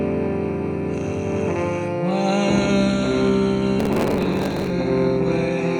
Wonder where